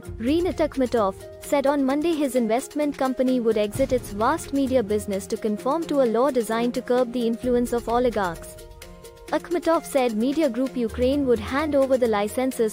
Rinat Akhmetov, said on Monday his investment company would exit its vast media business to conform to a law designed to curb the influence of oligarchs. Akhmetov said Media Group Ukraine would hand over the licenses